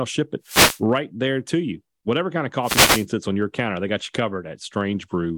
ship it right there to you. Whatever kind of coffee machine sits on your counter, they got you covered at Strange Brew